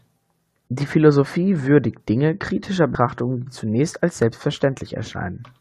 Die Philosophie würdigt Dinge kritischer Betrachtung, die zunächst als selbstverständlich erscheinen.